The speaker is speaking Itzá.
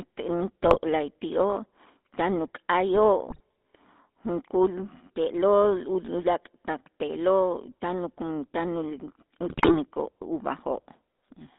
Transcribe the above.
uk'unt'änitoo' la'ayti'oo' tan uk'ayoo' junkuul te'lo' u- ulaak' tak te'lo' tan ukun tan ut'änikoo' ub'ajoo'.